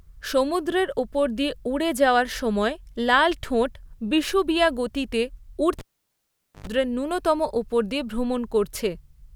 সমুদ্রের ওপর দিয়ে উড়ে যাওয়ার সময় লালঠোঁট বিষুবীয়া গতিতে উড়তে সমুদ্রের নূন্যতম ওপর দিয়ে ভ্রমণ করছে।